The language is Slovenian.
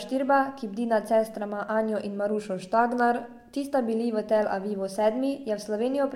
Štirba, ki bdi nad sestrama Anjo in Marušo Štangar, ti sta bili v Tel Avivu sedmi, je v Slovenijo